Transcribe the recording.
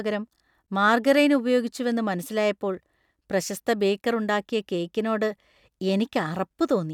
പകരം മാർഗരൈൻ ഉപയോഗിച്ചുവെന്ന് മനസിലായപ്പോൾ , പ്രശസ്ത ബേക്കർ ഉണ്ടാക്കിയ കേക്കിനോട് എനിക്ക് അറപ്പ് തോന്നി